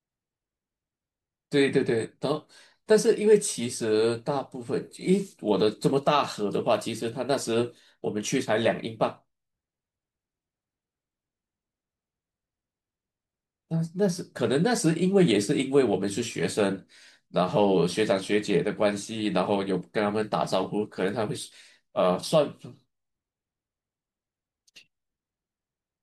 对对对，然后但是因为其实大部分，因为我的这么大盒的话，其实他那时我们去才两英镑，那那时可能那时因为也是因为我们是学生，然后学长学姐的关系，然后有跟他们打招呼，可能他会呃算，